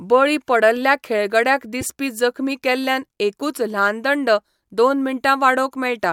बळी पडल्ल्या खेळगड्याक दिसपी जखमी केल्ल्यान एकूच ल्हान दंड दोन मिनटां वाडोवंक मेळटा.